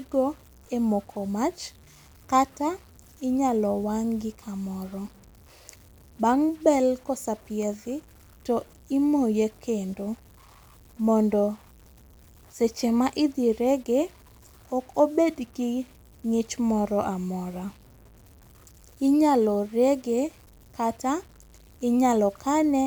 go e moko mach kata inyalo wang' gi kamoro. Bang' bel kosepiedhi, to imoye kendo. Mondo seche ma idhi rege ok obed gi ng'ich moro amora. Inyalo rege kata inyalo kane